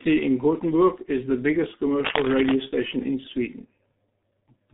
City in Gothenburg is the biggest commercial radio station in Sweden.